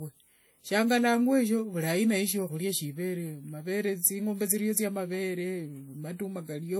Shiangaluanga eshio vuli aina ya shiakhulia shiliwo, mavere thingombe thiliyo thia mavere, matumwa kaliwo,